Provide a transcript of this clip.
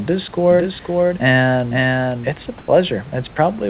Discord. And it's a pleasure. It's probably